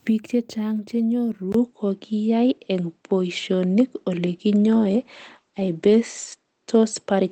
biik chechang chenyoru kokikoyai en boishonik ole kikoyee asbestos particles